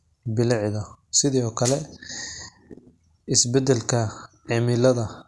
bilectha setha oo Kali, isbadalka cemilatha